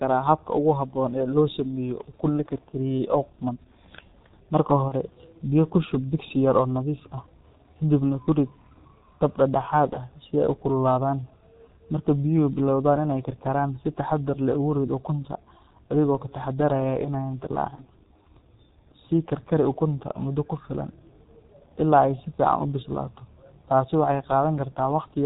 karaa habka ugu habboon ee loo sameeyo ukun la karkariyey oo quman. Marka hore, biyo ku shub digsi yar oo nadiif ah, kaddibna ku rid dab dhexdhexaad ah si ay u kululaadaan. Marka biyuhu bilowdaan inay karkaraan, si taxaddar leh ugu rid ukunta adigoo ka taxaddaraya inaanay dillaacin. Sii karkari ukunta muddo ku filan ilaa ay si fiican u bislaato, taasi waxay qaadan kartaa waqti